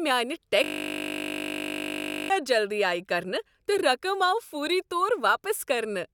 میانہ ٹیکس جلدی آیِہ کرنہٕ، تہٕ رقم آو فوری طور واپس کرنہٕ۔